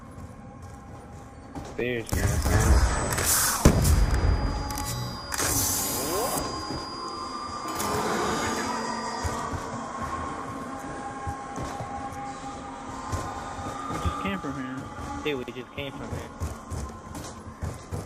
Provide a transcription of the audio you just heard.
There's man.